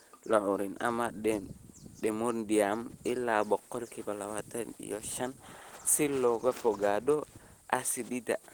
lucerne ama Desmodium ilaa boqolki labatan iyo shan si looga fogaado acidity